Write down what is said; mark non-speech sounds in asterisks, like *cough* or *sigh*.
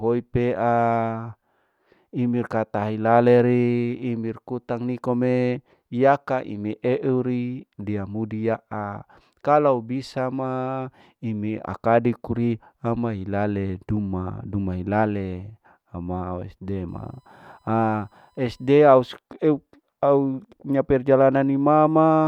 pea imir kata hilale ri imir kutang nikome yaka imi euri dia mudia akalau bisa ma imi akadi kuri hama ilale duma, duma hilale ama sd ma ha sd *unintelligible* au ni perjalanan imama